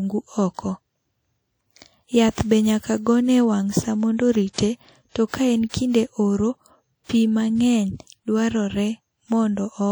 oko. Yath be nyaka ogone e wang’ saa mondo orite to ka en kinde oro to pi mang'eny dwarore mondo